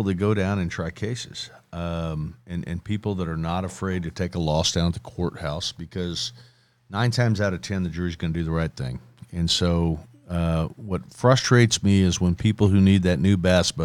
to go down and try cases um, and, and people that are not afraid to take a loss down at the courthouse because nine times out of 10, the jury's going to do the right thing. And so uh, what frustrates me is when people who need that new bass